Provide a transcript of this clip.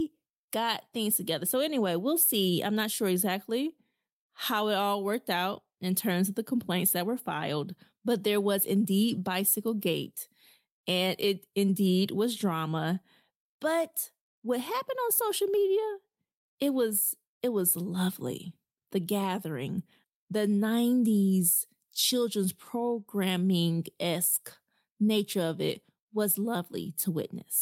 got things together. So anyway, we'll see. I'm not sure exactly how it all worked out in terms of the complaints that were filed, but there was indeed bicycle gate and it indeed was drama. But what happened on social media, it was it was lovely. The Gathering, the 90s children's programming esque nature of it was lovely to witness.